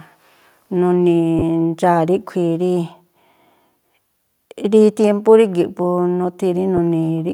nuni ndxaa̱ ríꞌkhui̱ rí rí tiémpú rígi̱ꞌ po nuthii̱ rí nuni̱